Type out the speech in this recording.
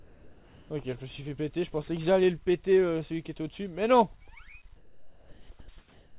Ok, je me suis fait péter. Je pensais que j'allais le péter, euh, celui qui était au-dessus. Mais non